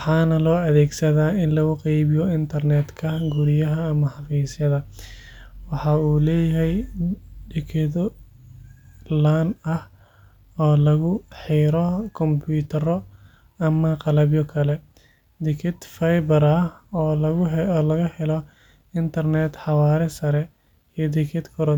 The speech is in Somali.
waxaana loo adeegsadaa in lagu qaybiyo internet-ka guryaha ama xafiisyada. Waxaa uu leeyahay dekedo LAN ah oo lagu xiro kombuyuutarro ama qalabyo kale, deked fiber ah oo laga helo internet xawaare sare leh, iyo deked koronto.